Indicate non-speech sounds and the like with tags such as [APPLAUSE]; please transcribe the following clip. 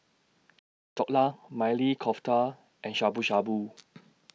Dhokla Maili Kofta and Shabu Shabu [NOISE]